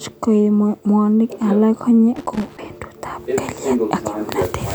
kotoi nwonik alak kokeny kou bekunetab kelyek ak kimnotet